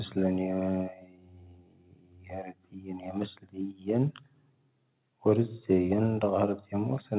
ⵏ'ⵏⵜⵉⵙⵍⴰⵏⵉ ⵢⴰ ⵎⵉⵙⵍⴷⵉ ⵢⴻⵏ, ⵡⵓⵔⵣⵉⵢⴻⵏ, ⴷ'ⴳⵀⴰⵔⵡⴷⵉ ⵢⴻⵎⵓⵙ,